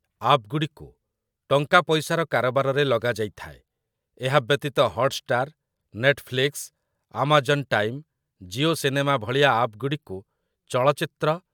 ଆପ୍‌ଗୁଡ଼ିକୁ ଟଙ୍କା ପଇସାର କାରବାରରେ ଲଗା ଯାଇଥାଏ । ଏହା ବ୍ୟତୀତ Hotstar, Netflix, Amazon Prime, Jio cinema ଭଳିଆ ଆପ୍‌ଗୁଡ଼ିକୁ ଚଳଚ୍ଚିତ୍ର